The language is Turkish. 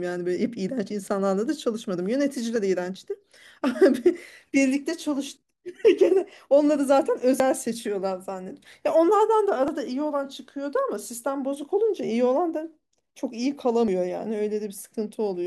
yani böyle hep iğrenç insanlarla da çalışmadım. Yöneticiler iğrençti. Ama bir- Birlikte çalıştık. Gene onları zaten özel seçiyorlar zannediyorum. Ya onlardan da arada iyi olan çıkıyordu ama sistem bozuk olunca iyi olan da çok iyi kalamıyor yani. Öyle de bir sıkıntı oluyor